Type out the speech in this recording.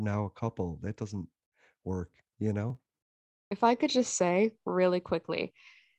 now a couple. That doesn't work, you know? If I could just say really quickly,